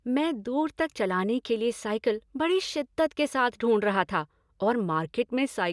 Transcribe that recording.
मैं दूर तक चलाने के लिए साइकिल बड़ी शिद्दत के साथ ढूंढ रहा था और मार्केट में साइकिलों